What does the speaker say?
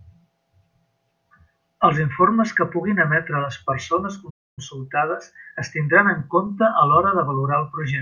Els informes que puguin emetre les persones consultades es tindran en compte a l'hora de valorar el